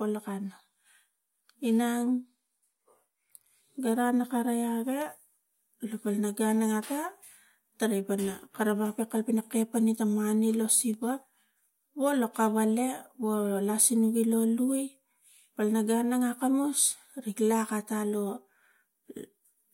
polok anap inang gara nakara awe kula, palana gun na gata tarai pana kara waplo kara kai pana la mani lo siva wa lo kavale ara la sinuk ilu lui palina gun akamus arik la ata lo